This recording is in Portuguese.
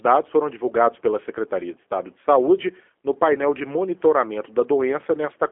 dados foram divulgados pela Secretaria de Estado de Saúde no painel de monitoramento da doença nesta